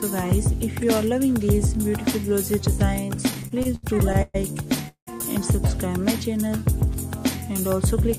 guys if you are loving these beautiful rosy designs please do like and subscribe my channel and also click